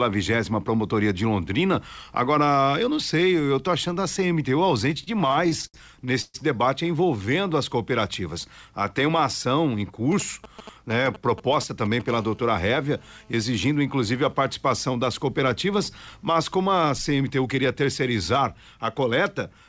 vigésima promotoria de Londrina. Agora, eu não sei, eu estou achando a CMTU ausente demais nesse debate envolvendo as cooperativas. Ah, tem uma ação em curso. Né, proposta também pela doutora Révia, exigindo inclusive a participação das cooperativas, mas como a CMTU queria terceirizar a coleta,